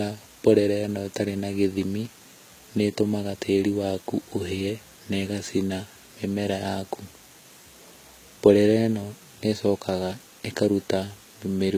mborera ĩno ĩtarĩ na gĩthimi nĩ ĩtũmaga tĩĩri waku ũhĩe na ĩgacina mĩmera yaku. Mborera ĩno nĩ ĩcokaga ĩkaruta